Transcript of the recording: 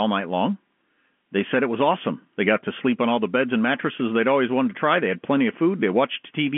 all night long. They said it was awesome. They got to sleep on all the beds and mattresses they'd always wanted to try. They had plenty of food. They watched TV